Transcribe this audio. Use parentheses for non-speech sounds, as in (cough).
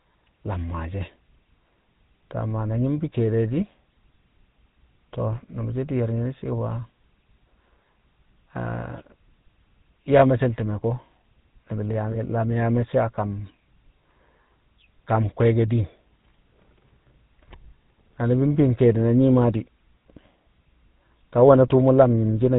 lam maashi̱ e̱. To̱, na nyi̱ mbi ke̱e̱di̱ e̱ di̱, to̱ nṵbṵ she̱ di̱ ye̱r nyi̱nẹ so̱ (hesitation) nyaa me̱cce̱l ti̱me̱ ko̱. Ni̱bi̱ di̱ mlam yaa me̱cce̱ a kam kam kwe̱e̱ke̱ diin. Na ni̱bi̱ mbin ke̱e̱di̱ na Nyii Maa di̱, ka nwe̱ na tṵṵ mṵ lam nyi̱mshi̱ na